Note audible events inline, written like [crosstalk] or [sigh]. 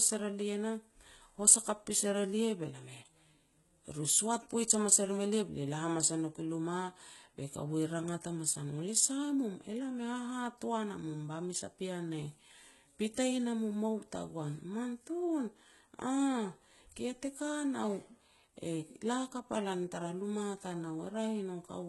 er elia nah, hos hakap pas er elia, be lam e [hesitation] ru soat poij hamas e rim elia. Be lia la hamas a nouk i luma be kaua rangat hamas a no. "Le sa mum." "Elam e hahatoan a mum ba mes a pean e pitei nam u mou tagoan." "Man tun", "Aah", "ki iah te ka nao", "E la hakap a lan tar luma tanou", "E raeh i no kaua",